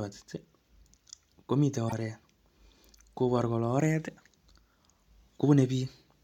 kalbatit, komite oret. Koboru kole oret, kobune biik